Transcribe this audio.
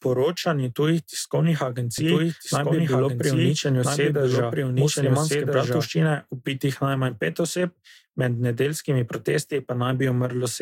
poročanju tujih tiskovnih agencij naj bi bilo pri uničenju sedeža Muslimanske bratovščine ubitih najmanj pet oseb, med nedeljskimi protesti pa naj bi umrlo